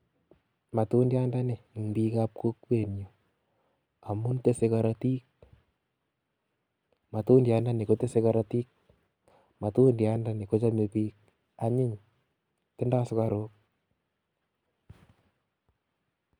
matundiandani en biikab kokwenyun amun tesee korotik, matundiandani kotese korotik, matundiandani kochome biik anyiny, tindo sukaruk.